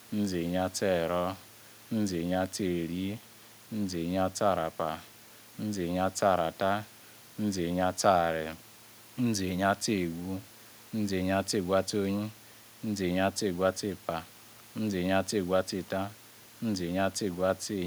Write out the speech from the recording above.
mzi-eta-atieno, mzi-eta-atieri, mzi-eta-atierapa, mzi-ate-atienapa, mzi-eta-atiearata, mzi-eta-atiera-nyin, mzi-enyin, mzi-enyin-atienyi, mzi-enyin-atiepa, mzi-enyin-atieta, mzi-enying-atieri. nyin, mzi-enyin-atiero, mzi-enying-ateiri, mzi-enyin-atiearapa. mzi-enyin-atierata, mzi-enyin-atiearanyin, mzi-enzin-atiegu, mzi-enyin-atiegu-atieonyi. mzi-enyin-atie mzi-enyin-atiegu-atiepa, mzi-enyin-atiegu atieta, mzi-enyin-atiegu-atienyin,